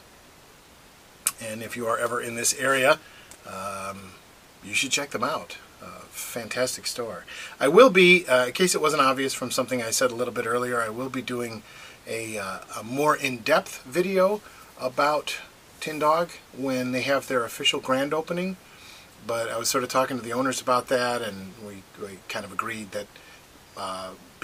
And if you are ever in this area, um, you should check them out. Uh, fantastic store. I will be, uh, in case it wasn't obvious from something I said a little bit earlier, I will be doing a, uh, a more in-depth video about Tin Dog when they have their official grand opening. But I was sort of talking to the owners about that, and we, we kind of agreed that uh,